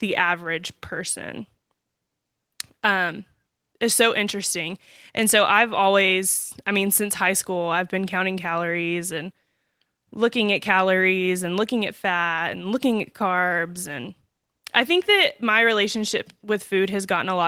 the average person. Um, is so interesting. And so I've always, I mean, since high school, I've been counting calories and looking at calories and looking at fat and looking at carbs. And I think that my relationship with food has gotten a lot